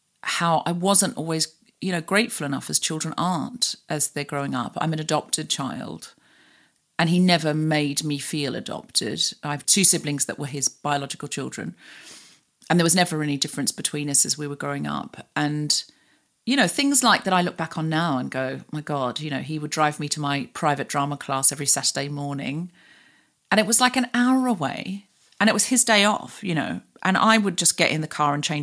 how I wasn't always, you know, grateful enough as children aren't as they're growing up. I'm an adopted child and he never made me feel adopted. I have two siblings that were his biological children, and there was never any difference between us as we were growing up. And you know, things like that I look back on now and go, my God, you know, he would drive me to my private drama class every Saturday morning. And it was like an hour away. And it was his day off, you know. And I would just get in the car and change